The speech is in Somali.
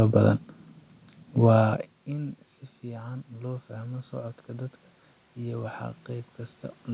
badan. Waa in si fiican loo fahmo socodka dadka iyo waxa qayb kasta